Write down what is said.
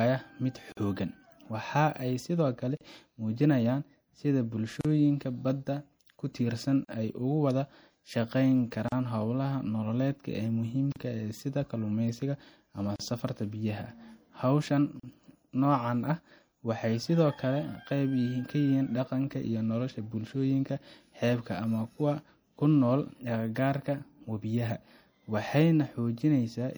mid xooggan. Waxa ay sidoo kale muujinayaan sida bulshooyinka badda ku tiirsan ay ugu wada shaqeeyaan hawlaha nololeed ee muhiimka ah sida kalluumeysiga ama safarrada biyaha ah. Hashan noocan ah waxay sidoo kale qayb ka yihiin dhaqanka iyo nolosha bulshooyinka xeebaha ama kuwa ku nool agagaarka webiyada, waxayna xoojiyaan